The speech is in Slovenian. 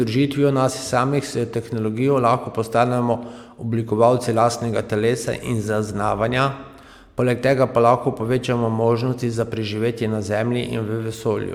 združitvijo nas samih s tehnologijo lahko postanemo oblikovalci lastnega telesa in zaznavanja, poleg tega pa lahko povečamo možnosti za preživetje na Zemlji in v vesolju.